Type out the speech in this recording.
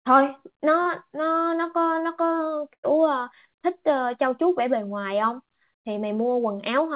thôi nó nó nó có nó có kiểu ờ, thích ờ, trau chuốt vẻ bề ngoài không thì mày mua quần áo hoặc